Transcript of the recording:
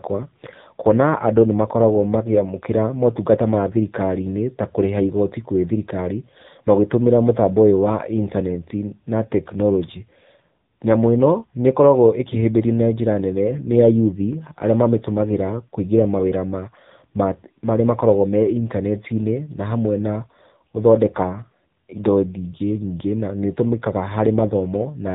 gĩakwa, kũona andũ nĩmakoragwo makĩamũkĩra maũtungata ma thirikari-inĩ ta kũrĩha igoti gwĩ thirirkari, magĩtũmĩra mũtambo ũyũ wa intaneti na technology. Nyamũ ĩno, nĩ ĩkoragwo ĩkĩhĩmbĩrio na njĩra nene nĩ ayuthi, arĩa mamĩtũmagĩra kũingĩra mawĩra marĩa makoragwo me intaneti-inĩ, na hamwe na gũthondeka indo nyingĩ nyingĩ, na nĩũtũmĩkaga harĩ mathomo na